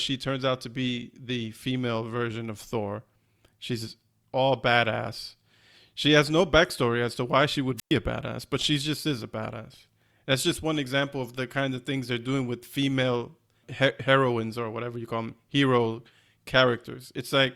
she turns out to be the female version of Thor. She's all badass. She has no backstory as to why she would a badass, but she just is a badass. That's just one example of the kind of things they're doing with female heroines or whatever you call them, hero characters. It's like